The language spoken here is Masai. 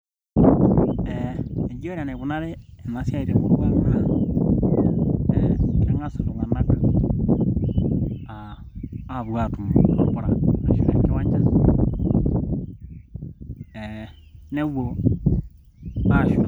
eh eji ore enikunari ena siai temurua ang naa eh keng'as iltung'anak aapuo atumo torpura ashu tenkiwanja eh nepuo ashula